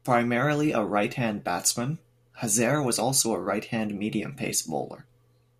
Primarily a right-hand batsman, Hazare was also a right-hand medium-pace bowler.